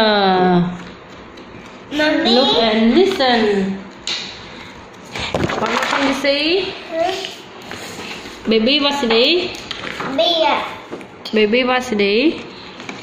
ear. Mommy. Look and listen. What you see? Hmm? Baby, what's it? Bear. Baby, what's it?